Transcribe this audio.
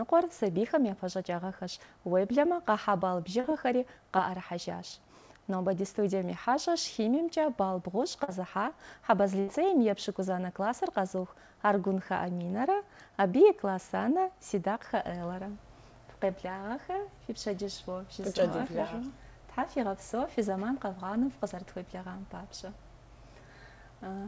ныкъуэр сабийхэм япэ щӀэкӀагъэхэщ, уеблэмэ къахьа бал бжыгъэхэри къаӀэрыхьэжащ. Нобади студием и хьэщӀэщ химиемкӀэ бал бгъущ къэзыхьа Хьэбэз лицейм епщыкӀузанэ классыр къэзыху Аргунхэ аминара, абы и классана Сидакъхэ Элэрэ. Къеблагъэхэ фи фипшадишво, фо حافظة في زمان قەغانم قزەرتوێ پێغان پاپشە.